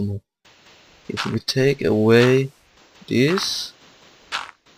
more. If we take away this,